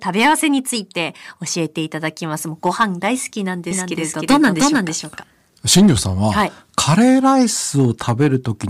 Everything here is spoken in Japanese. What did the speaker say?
食べ合わせについて教えていただきます。もうご飯大好きなんですけれど、どうなんでしょうか新庄さんは、はい、カレーライスを食べる時